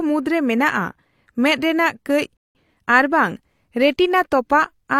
ᱢᱩᱫᱽᱨᱮ ᱢᱮᱱᱟᱜᱼᱟ ᱢᱮᱫ ᱨᱮᱱᱟᱜ ᱠᱟᱸᱪ ᱟᱨᱵᱟᱝ ᱨᱮᱴᱤᱱᱟ ᱛᱚᱯᱟᱜ